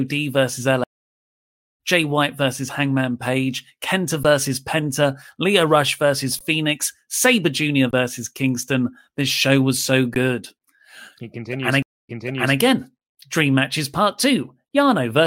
versus LAX, Jay White versus Hangman Page, Kenta versus Penta, Lio Rush versus Phoenix, Sabre Junior versus Kingston. This show was so good. He continues, and again, dream matches part two: Yano